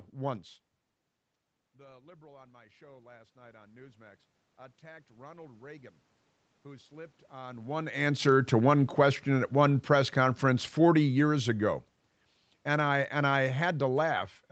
once. The liberal on my show last night on Newsmax attacked Ronald Reagan, who slipped on one answer to one question at one press conference 40 years ago. And I, and I had to laugh, and I,